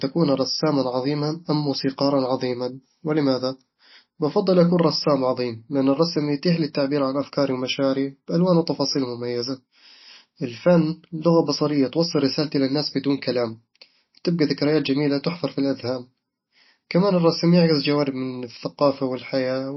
تكون رسامًا عظيمًا أم موسيقارًا عظيمًا؟ ولماذا؟ بفضّل أكون رسام عظيم، لأن الرسم يتيح لي التعبير عن أفكاري ومشاعري بألوان وتفاصيل مميزة الفن لغة بصرية توصل رسالتي للناس بدون كلام، وتبقى ذكريات جميلة تُحفر في الأذهان كمان الرسم يعكس جوانب من الثقافة والحياة